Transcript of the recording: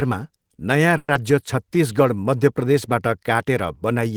नयाँ राज्य छत्तिसगढ मध्य प्रदेशबाट काटेर बनाइएको